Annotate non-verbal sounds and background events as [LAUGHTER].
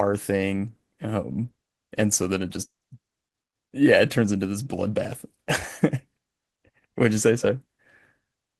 bar thing. Um, and so then it just yeah, it turns into this bloodbath. [LAUGHS] What'd you say, sir?